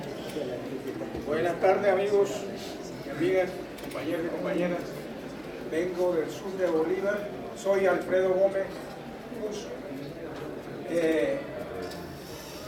Buenas tardes amigos, amigas, compañeros y compañeras. Vengo del sur de Bolívar, soy Alfredo Gómez.